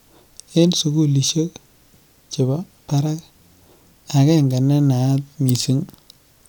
en sugulishek chebo barak agenge nenaat missing'